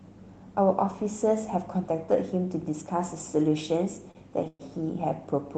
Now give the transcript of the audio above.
our officers have contacted him to discuss the solutions that he has